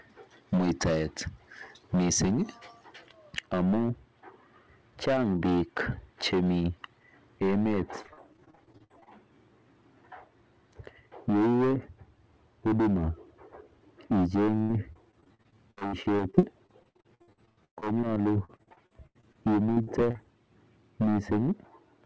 mutaet mising Chang bik chemi emet yeiwe huduma ichenge baishet konyalu imute mising